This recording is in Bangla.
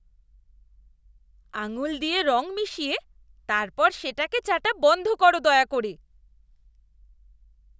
আঙুল দিয়ে রং মিশিয়ে তারপর সেটাকে চাটা বন্ধ করো দয়া করে।